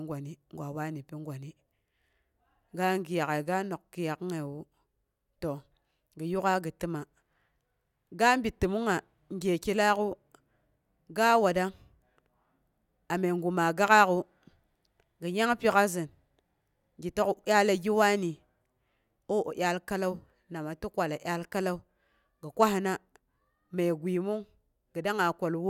wani pi gwani, ga gɨyak'əi'ga nong kɨiyakungngonwu to gi yuk'a gi təma. Ga bi təmongngu gyeki taak'u ga watdang a məigu ma gak'aak'u, gi nyang pyok'a zin, gi tək dyalle gɨ wa- ni? Ooh dyaal kallau, nama ti kurala dyaal kalau gi kwahina məi gwimung gi dangnga kwal